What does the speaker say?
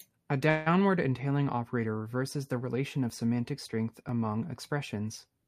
A downward entailing operator reverses the relation of "semantic strength" among expressions.